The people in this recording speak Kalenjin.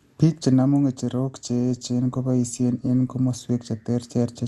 Biik chenomu ng�eecherok cheechen kobayiisye en komosweek cheterter